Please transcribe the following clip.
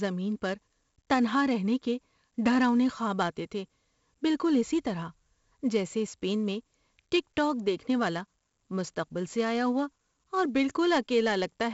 زمین پر تنہا رہنے کے ڈراؤنے خواب آتے تھے بالکل اسی طرح جیسے اسپین میں ٹک ٹاک دیکھنے والا مستقبل سے آیا ہوا اور بالکل اکیلا لگتا